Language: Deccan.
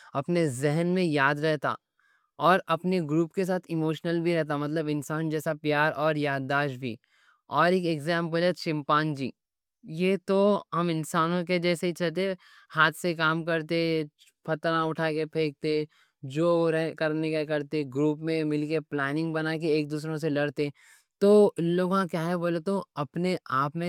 اپنے ذہن میں یاد رکھتا، اور اپنے گروپ کے ساتھ ایموشنل بھی رہتا؛ مطلب انسان جیسا پیار اور یادداشت بھی۔ اور ایک ایکزیمپل ہے چمپینزی۔ یہ تو ہم انسانوں کے جیسے ہی رہتے ہیں۔ ہاتھ سے کام کرتے، پتھر اٹھا کے پھینکتے، جو کرنے کا ہے وہ کرتے، گروپ میں مل کے پلاننگ بنا کے ایک دوسرے سے لڑتے۔ تو ان لوگوں بولے تو، اپنے آپ میں